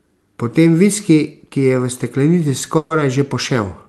Potem viski, ki je v steklenici skoraj že pošel.